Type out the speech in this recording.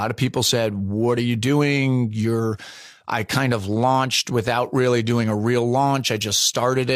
of people said, "What are you doing? You're I kind of launched without really doing a real launch. I just started